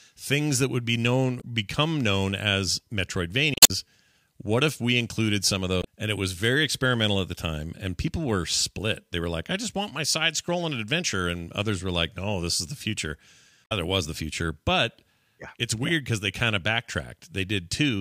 things that would be known become known as Metroidvanias what if we included some of those And it was very experimental at the time, and people were split. They were like, I just want my side scrolling adventure. And others were like, no, this is the future. out it was the future, but. Yeah. It's weird because yeah. they kind of backtracked. They did two